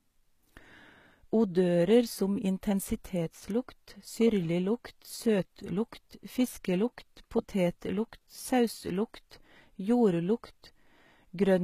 Odører som intensitetslukt, syrliglukt, søtlukt, fiskelukt , potetlukt, sauslukt, jordlukt,